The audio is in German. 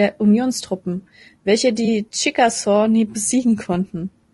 der Unionstruppen, welche die Chickasaw nie besiegen konnten.